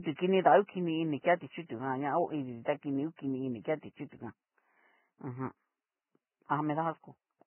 chutu, kinida ngukini ini keati chutujan ña o iditi ta kini ngukini ini kea tichutu ján ajan ha me da asco.